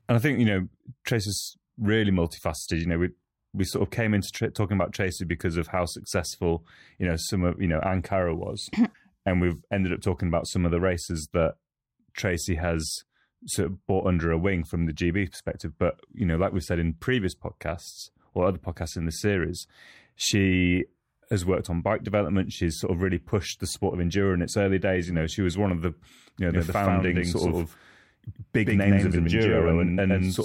And I think you know, Tracy's really multifaceted. You know, we we sort of came into tra- talking about Tracy because of how successful you know some of you know Ankara was, and we've ended up talking about some of the races that Tracy has sort of bought under a wing from the GB perspective. But you know, like we've said in previous podcasts or other podcasts in the series, she has worked on bike development. She's sort of really pushed the sport of enduro in its early days. You know, she was one of the, you know, the founding sort of big names of enduro and and sort